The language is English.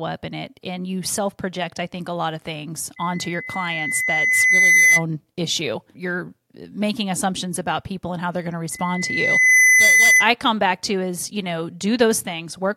up and it and you self-project I think a lot of things onto your clients that's really your own issue. You're making assumptions about people and how they're going to respond to you. But what I come back to is, you know, do those things, work